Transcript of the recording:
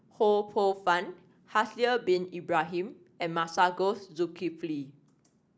Ho Poh Fun Haslir Bin Ibrahim and Masagos Zulkifli